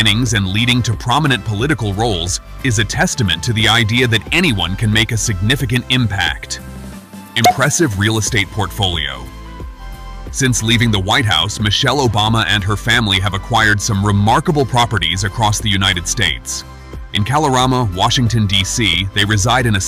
beginnings and leading to prominent political roles, is a testament to the idea that anyone can make a significant impact. Impressive real estate portfolio. Since leaving the White House, Michelle Obama and her family have acquired some remarkable properties across the United States. In Kalorama, Washington, D.C., they reside in a